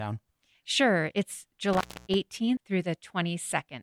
Town? Sure. It's July 18th through the 22nd.